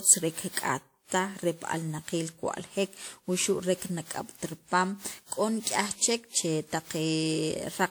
re kik'at taj re pi alnaqiil kiwa'ljek wuxu' kinak'ab't ripaam k'o nik'yaj chek che e taq